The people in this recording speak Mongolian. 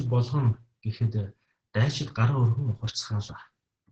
болгоно гэхэд дайчид гараа өргөн ухарцгаалаа.